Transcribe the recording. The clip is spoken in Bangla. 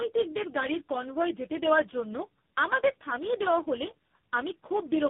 রাজনৈতিকদের গাড়ির কনভয় যেতে দেওয়ার জন্য আমাদের থামিয়ে দেওয়া হলে আমি খুব বিরক্ত